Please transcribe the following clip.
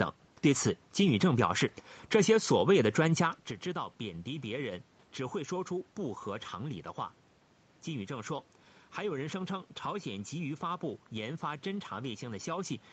等。对此，金宇正表示，这些所谓的专家只知道贬低别人，只会说出不合常理的话。金宇正说，还有人声称朝鲜急于发布研发侦察卫星的消息，